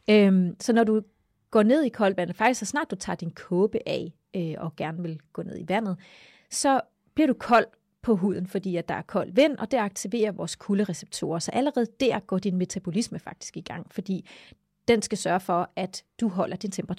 Ja. Øhm, så når du går ned i koldt vand, faktisk så snart du tager din kåbe af øh, og gerne vil gå ned i vandet, så bliver du kold på huden, fordi at der er kold vind, og det aktiverer vores kuldereceptorer. Så allerede der går din metabolisme faktisk i gang, fordi den skal sørge for, at du holder din temperatur